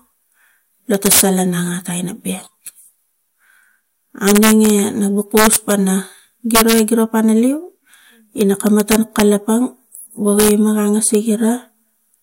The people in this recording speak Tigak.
lo ta salan angata ina bek, aunenge na paus pana giro e giro pana leu ina kam matan kalapang woge ima angasik ira